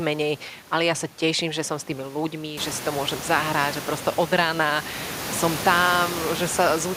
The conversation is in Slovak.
menej. Ale ja sa teším, že som s tými ľuďmi, že si to môžem zahrať, že prosto od rána som tam, že sa